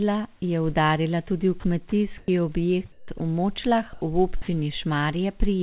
je udarila tudi v kmetijski objekt v Močlah v občini Šmarje pri